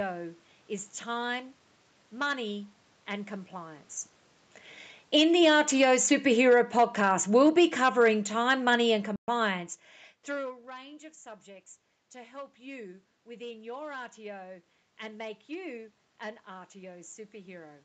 is time, money, and compliance. In the RTO Superhero podcast, we'll be covering time, money, and compliance through a range of subjects to help you within your RTO and make you an RTO superhero.